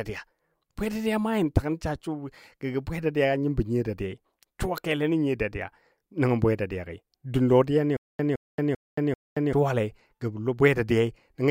Bwedadiya ma nyin təgən sa suwagɔ gə bwedadiya a nyimbɔ nyiyo dadiya, Suwa kele nən nyiyo dadiya nəngɔ bwe dadiya dun lodiya ni suwalai nəngo